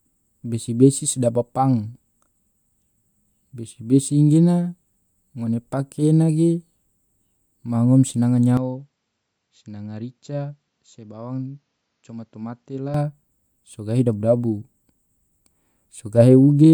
besi-besi sedaba pang, besi-besi gena ngone pake ene gena maha ngom sinanga nyao, sinanga rica se bawang coma tomate la so gahi dabu-dabu, so gahi uge,